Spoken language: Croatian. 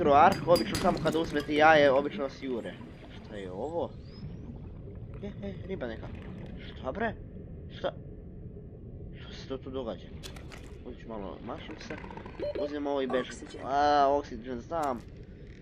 igrao Ark, obično samo kada uzmete jaje, obično vas jure. Šta je ovo? E, e, riba neka. Šta bre? Šta? Šta se to tu događa? Uzit ću malo se, Uzmem ovo i bežim. A, oksigen, znam.